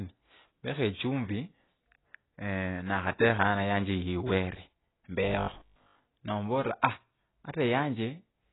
mbekho echumvi nakhatekha neyanje i were mbekho. Nomuvolera ori aaa ata enyanje